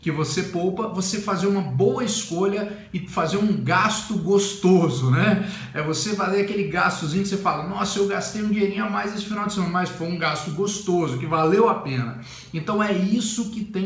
que você poupa, você fazer uma boa escolha e fazer um gasto gostoso, né? É você fazer aquele gastozinho que você fala, nossa, eu gastei um dinheirinho a mais esse final de semana, mas foi um gasto gostoso, que valeu a pena. Então é isso que tem